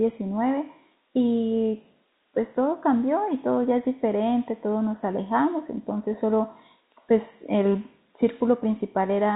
2019 y pues todo cambió y todo ya es diferente, todos nos alejamos, entonces solo pues el círculo principal era